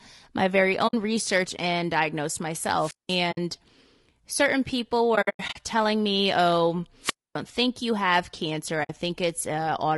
my very own research and diagnosed myself. And certain people were telling me, "Oh, don't think you have cancer. think it's an uh,